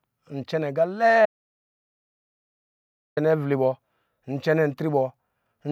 ndu cɛnɛ aga lɛɛ ncɛnɛ avili bɔ, ncɛnɛ ntri bɔ,